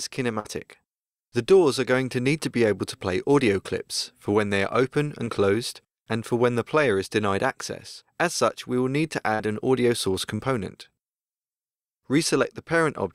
kinematic. The doors are going to need to be able to play audio clips for when they are open and closed and for when the player is denied access. As such, we will need to add an audio source component. Reselect the parent